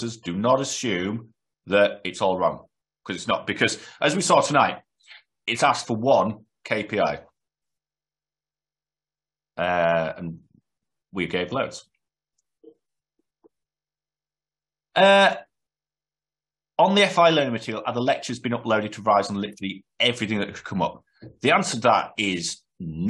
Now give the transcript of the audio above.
do not assume that it's all wrong because it's not. Because as we saw tonight, it's asked for one KPI uh, and we gave loads. Uh, on the FI learning material, are the lectures been uploaded to Rise and literally everything that could come up? The answer to that is